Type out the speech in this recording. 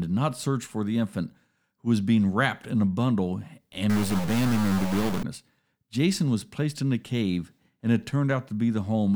did not search for the infant, who was being wrapped in a bundle and was abandoned in the wilderness. Jason was placed in a cave, and it turned out to be the home